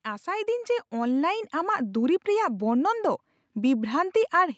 ᱟᱥᱟᱭᱤᱫᱟᱹᱧ ᱡᱮ ᱚᱱᱞᱟᱭᱤᱱ ᱟᱢᱟᱜ ᱫᱩᱨᱤᱵ ᱨᱮᱭᱟᱜ ᱵᱚᱨᱱᱚᱱ ᱫᱚ ᱵᱤᱵᱷᱨᱟᱱᱛᱤ ᱟᱨ